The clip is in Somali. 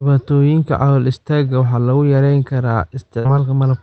Dhibaatooyinka calool-istaagga waxaa lagu yarayn karaa isticmaalka malab.